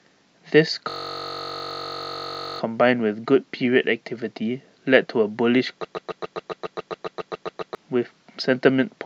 this combined with good period activity led to A bullish with sentiment